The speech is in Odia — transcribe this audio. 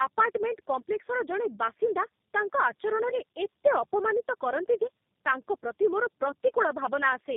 ଆପାର୍ଟମେଣ୍ଟ କମ୍ପ୍ଲେକ୍ସର ଜଣେ ବାସିନ୍ଦା ତାଙ୍କ ଆଚରଣରେ ଏତେ ଅପମାନିତ କରନ୍ତି ଯେ ତାଙ୍କ ପ୍ରତି ମୋର ପ୍ରତିକୂଳ ଭାବନା ଆସେ।